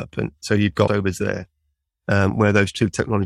up, and so you've got crossovers there, um, where those two technologies